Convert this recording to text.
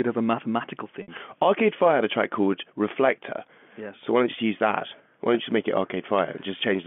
have a mathematical theme. Arcade Fire had a track called Reflector. Yes. So why don't you use that? Why don't you make it Arcade Fire and just change